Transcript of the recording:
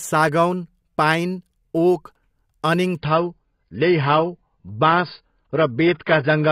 सागौन, pine, oak, अनिङथाउ, लेइहाओ, बाँस र बेतका जङ्गल